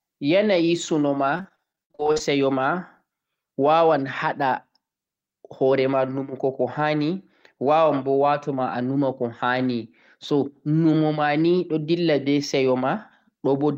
Yanayi sunoma ko seyoma wawan haɗa hore ma numuko kohani, wawan watuma numo koh hanai. Numo mani ɗon dilla be seyoma ko